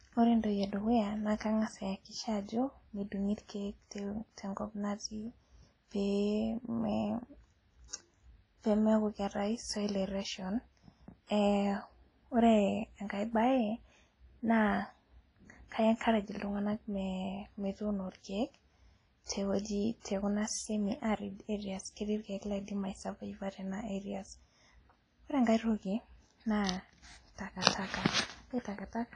Ore entoki edukuya na kangasa aiakikisha ajo medungi irkiek tenkop natii pee pemeaku keetae soil erosion ore enkae bae na ka encourage iltunganak metruno irkiek tekuna wuejitin ore enkae toki na takataka ore takataka